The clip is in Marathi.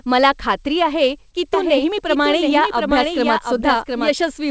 मला खात्री आहे की तू नेहमीप्रमाणे या अभ्यासक्रमातसुद्धा यशस्वी